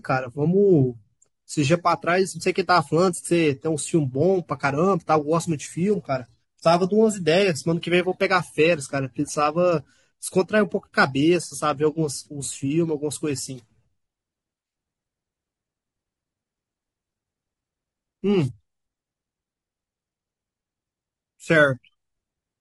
cara, vamos. Esses dias pra trás, não sei quem tava falando, que você tem um filme bom pra caramba, tá? Eu gosto muito de filme, cara. Precisava de umas ideias. Semana que vem eu vou pegar férias, cara. Precisava descontrair um pouco a cabeça, sabe? Ver alguns uns filmes, algumas coisas assim. Hum, certo.